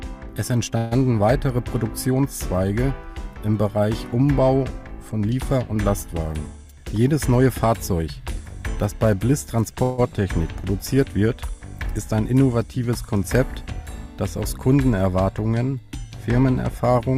Es entstanden weitere Produktionszweige im Bereich Umbau von Liefer- und Lastwagen. Jedes neue Fahrzeug, das bei Bliss Transporttechnik produziert wird, ist ein innovatives Konzept, das aus Kundenerwartungen, Firmenerfahrung